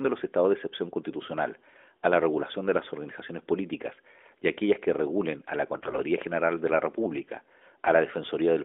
de los estados de excepción constitucional, a la regulación de las organizaciones políticas y aquellas que regulen a la Contraloría General de la República, a la Defensoría del